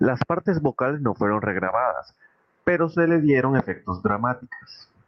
Las partes vocales no fueron regrabadas, pero se les dieron efectos dramáticas.